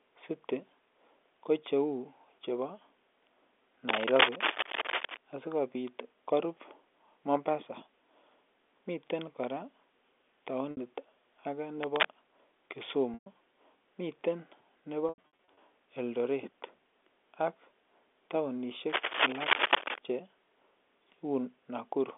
city. Ko cheuu chebo Nairobi ih akobiit korub Mombasa miten kora taonit nebo Kisumu ih miten nebo Eldoret ih, ak taonisiek alak cheuu Nakuru.